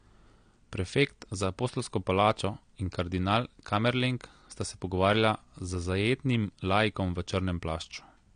Prefekt za apostolsko palačo in kardinal kamerleng sta se pogovarjala z zajetnim laikom v črnem plašču.